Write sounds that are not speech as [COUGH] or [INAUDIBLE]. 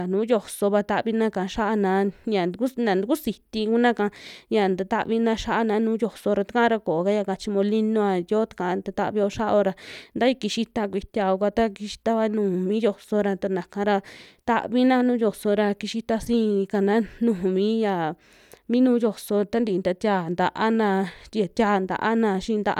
nuu yoso kua tavina'ka xia'ana yia tukusi [UNINTELLIGIBLE] na tukusiti kuna'ka ya nta tavina xa'ana nuu yoso ra taka ra koo kai yaka chi molino'a yoo takaa nta tavi xia'ayo ra, ta ya kixita kuitia kua taxita nuu mi yoso ra, tana kaa ra tavina nuu yoso ra kixi ta sii kana nuju miya mi nu yoso tantii nta tiaa nta'ana, tie tiaa nta'ana. Xii